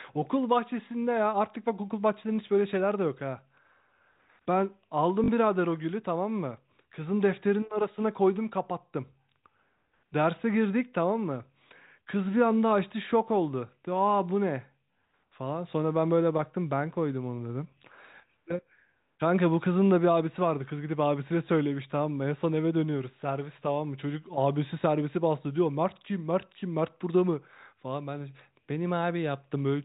Okul bahçesinde ya artık bak okul bahçelerinin hiç böyle şeyler de yok ha. Ben aldım birader o gülü tamam mı? Kızın defterinin arasına koydum kapattım. Derse girdik tamam mı? Kız bir anda açtı şok oldu. Dedi, Aa bu ne? Falan sonra ben böyle baktım ben koydum onu dedim. Kanka bu kızın da bir abisi vardı. Kız gidip abisine söylemiş tamam mı? En son eve dönüyoruz. Servis tamam mı? Çocuk abisi servisi bastı diyor. Mert kim? Mert kim? Mert burada mı? Falan ben de, benim abi yaptım. Böyle,